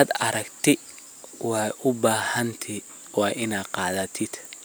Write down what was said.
aragti waa ubaxanthy waa ina qadhatidh.